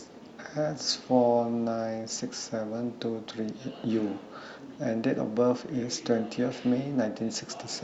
S four nine six seven two three eight U and Date of birth IS twentieth May nineteen sixty